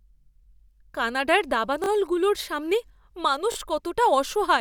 কানাডার দাবানলগুলোর সামনে মানুষ কতটা অসহায়!